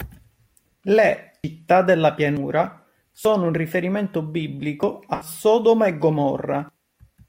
Le "città della pianura" sono un riferimento biblico a Sodoma e Gomorra.